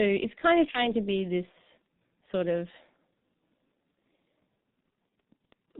it's kind of to be this sort of